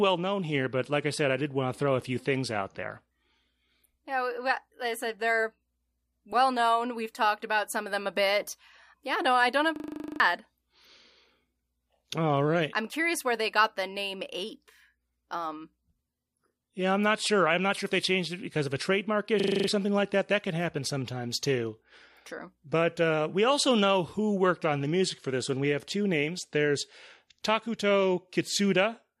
well known here, but like I said, I did want to throw a few things out there. Yeah, like I said, they're well known. We've talked about some of them a bit. Yeah, no, I don't have add. All right. I'm curious where they got the name Ape. Um, yeah, I'm not sure. I'm not sure if they changed it because of a trademark issue something like that. That can happen sometimes too. True. But uh, we also know who worked on the music for this one. We have two names. There's Takuto Kitsuta